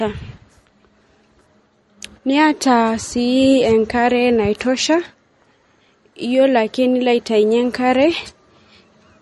niata si enkare naitosha iyolo ake enilo aitaunye enkare